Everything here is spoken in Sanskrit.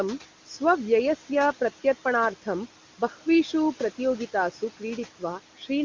स्वव्ययस्य प्रत्यर्पणार्थम् बह्वीषु प्रतियोगितासु क्रीडित्वा,